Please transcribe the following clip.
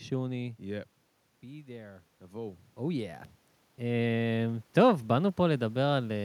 שוני. יפ. be there. תבואו. או oh, יא. Yeah. אמ, טוב, באנו פה לדבר על